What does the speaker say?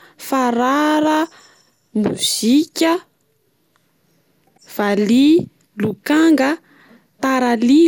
farara, mozika, valiha, lokanga, taralila,